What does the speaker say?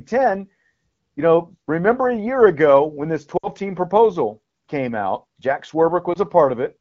Ten, you know, remember a year ago when this 12 team proposal came out, Jack Swarbrick was a part of it.